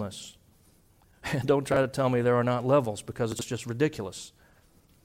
And don't try to tell me there are not levels because it's just ridiculous.